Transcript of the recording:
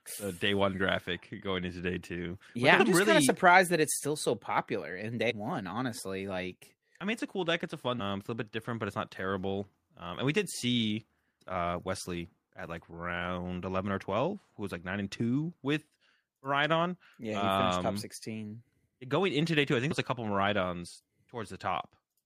the day one graphic going into day two. But yeah, just really... kind of surprised that it's still so popular in day one. Honestly, like, I mean, it's a cool deck. It's a fun Um, it's a little bit different, but it's not terrible. Um, and we did see, uh, Wesley at like round eleven or twelve, who was like nine and two with Miraidon. Yeah, he um, finished top um, sixteen. Going into day two, I think was a couple Miraidons towards the top